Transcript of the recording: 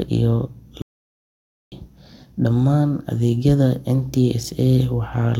oo Dhammaan adeegyada NTSA waxaa